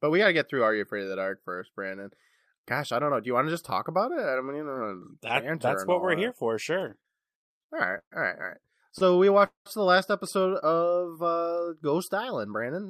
But we got to get through Are You Afraid of the Dark first, Brandon. Gosh, I don't know. Do you want to just talk about it? I don't you know, that, that's what we're that. here for, sure. All right, all right, all right. So we watched the last episode of uh, Ghost Island, Brandon.